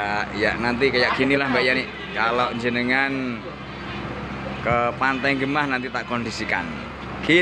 ya ya nanti kayak ginilah Mbak Yani kalau jenengan ke Pantai Gemah nanti tak kondisikan